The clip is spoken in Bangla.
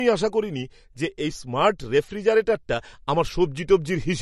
আশা করিনি যে এই স্মার্ট রেফ্রিজারেটরটা আমার সবজি টবজির হিসেব